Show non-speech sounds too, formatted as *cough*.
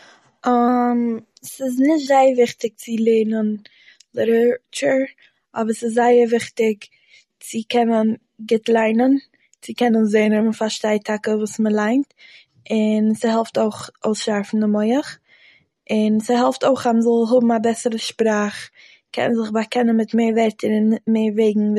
*hesitation* ס'איז נישט זייער וויכטיג צו לערנען ליטעראטשור, אבער ס'איז זייער וויכטיג צו קענען גוט ליינען, צו קענען זעהן אויב מ'פארשטייט טאקע וואס מ'ליינט און, ס'העלפט אויך אויסשארפן די מח, און ס'העלפט אויך אז מ'זאל האבן א בעסערע שפראך קענען זיך באקענען מיט מער ווערטער און מער וועגן